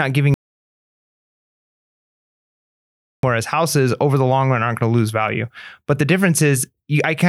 not giving whereas houses over the long run aren't going to lose value. But the difference is, you, I kind